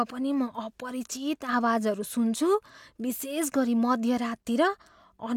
पनि म अपरिचित आवाजहरू सुन्छु, विशेषगरी मध्य राततिर,